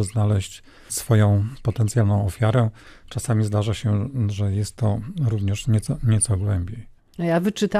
znaleźć swoją potencjalną ofiarę. Czasami zdarza się, że jest to również nieco, nieco głębiej. No ja wyczytałam,